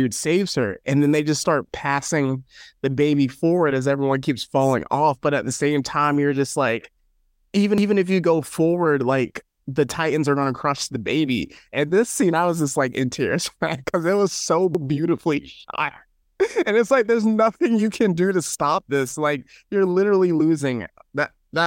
dude saves her and then they just start passing the baby forward as everyone keeps falling off but at the same time you're just like even if you go forward like the titans are going to crush the baby and this scene i was just like in tears because it was so beautifully shot and it's like there's nothing you can do to stop this like you're literally losing that that